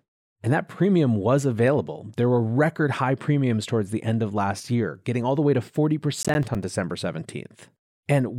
And that premium was available. There were record high premiums towards the end of last year, getting all the way to 40% on December 17th. And